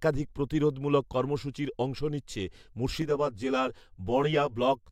একাধিক প্রতিরোধ মূলক কর্মসূচির অংশ নিচ্ছে মুর্শিদাবাদ জেলার বড়ঞা ব্লক